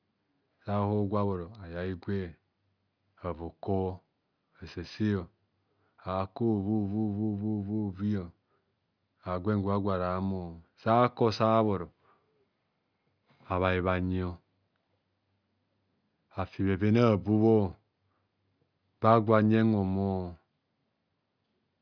sa ahoho gwe abhoro, ayai gwe ava oko asase, akor ova ova ova ova ova ovai ọ agwen gwa agwo ara ahumo. Sah akor sa abahoro, abhae bhanyi o afi bheven abho abho ba agwo anyeng. Hohumo